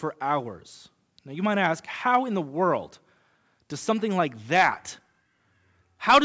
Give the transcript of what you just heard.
for hours. Now you might ask, how in the world does something like that, how